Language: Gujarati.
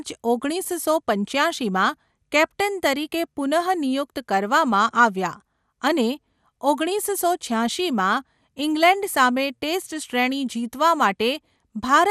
ઓગણીસસો પંચ્યાશીમાં કેપ્ટન તરીકે પુનઃનિયુક્ત કરવામાં આવ્યા અને ઓગણીસસો છ્યાશીમાં ઈંગ્લેન્ડ સામે ટેસ્ટ શ્રેણી જીતવા માટે